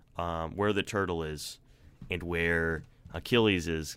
um, where the turtle is and where Achilles is,